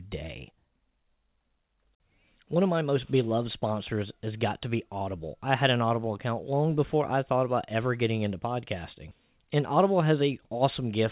today. One of my most beloved sponsors has got to be Audible. I had an Audible account long before I thought about ever getting into podcasting. And Audible has a awesome gift